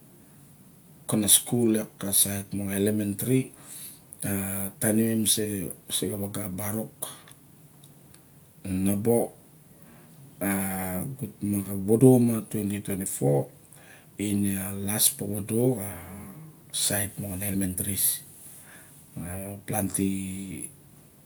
kana skul iak, ka sait mixa elementary. Ta taim i mem mi sa ilep o loxa a barok na bo a vovodo mo twenty twenty-four ine a las povodo xa siat moxa na elementaries. Ma planti